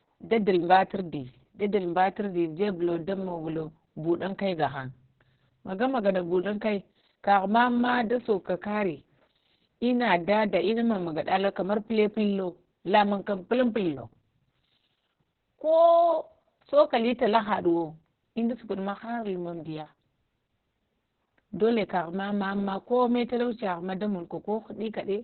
dadal ŋbətarda dadal ŋbətarda jəbulo da mogulo ŋbudaŋ kai ghaŋ, magə məgə nbuɗan kai kəghə mama ma da sukuka karə inə dada, inə mum maganəlo kar pulə-pullo ləmuŋm kani pulluŋ-pullə ko tsəkəli tala haɗuwo inɗa swkuɗə ma har lumə əmdia dola kagha ma mamaŋ mana ko ma talauciya ha ma da manuka ko hidika